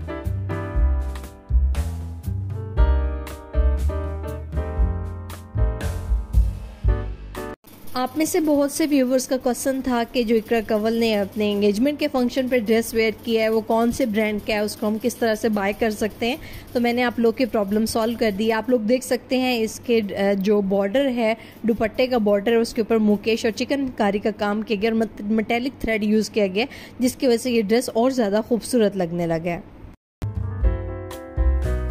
आप में से बहुत से व्यूवर्स का क्वेश्चन था कि जो इकरा कंवल ने अपने एंगेजमेंट के फंक्शन पर ड्रेस वेयर किया है वो कौन से ब्रांड का है उसको हम किस तरह से बाय कर सकते हैं तो मैंने आप लोग की प्रॉब्लम सॉल्व कर दी आप लोग देख सकते हैं इसके जो बॉर्डर है दुपट्टे का बॉर्डर है उसके ऊपर मुकेश और चिकनकारी का काम किया गया और मेटेलिक थ्रेड यूज़ किया गया जिसकी वजह से ये ड्रेस और ज़्यादा खूबसूरत लगने लगा है